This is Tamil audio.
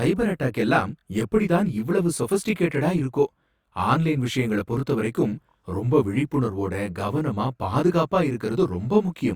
சைபர் அட்டாக் எல்லாம் எப்புடி தான் இவ்வளவு சோஃபிஸ்டிகேட்டடா இருக்கோ. ஆன்லைன் விஷயங்கள பொருத்தவரைக்கும் ரொம்ப விழிப்புணர்வோட, கவனமா பாதுகாப்பா இருக்கறது ரொம்ப முக்கியம்.